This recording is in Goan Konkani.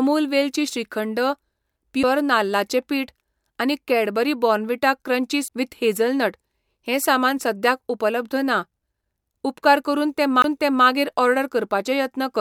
अमूल वेलची श्रीखंड, प्युअर श्युअर नाल्लाचें पिठ आनी Cadbury Bournvita crunchy with hazelnut हें सामान सद्याक उपलब्ध नात, उपकार करून ते मागीर ऑर्डर करपाचे यत्न कर.